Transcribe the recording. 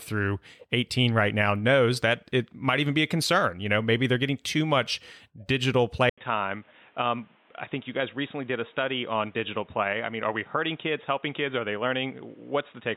through 18 right now knows that it might even be a concern. You know, maybe they're getting too much digital play time. Um, I think you guys recently did a study on digital play. I mean, are we hurting kids, helping kids? Are they learning? What's the